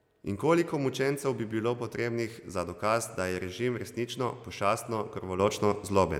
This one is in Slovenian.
In koliko mučencev bi bilo potrebnih za dokaz, da je režim resnično, pošastno, krvoločno zloben?